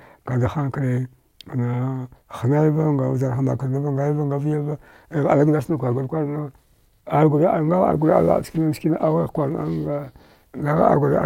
kadihankali hnaiva nga vjarhan makarndava ngaiva nga vyava ghigh ali gdass na kwarguri kwarna argurni ara ngagh argurni arlaə skina aughigh kwar nəa ngagh argurni ar